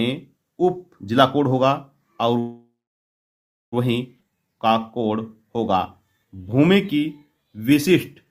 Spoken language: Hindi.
में उप जिला कोड होगा और वहीं का कोड होगा भूमि की विशिष्ट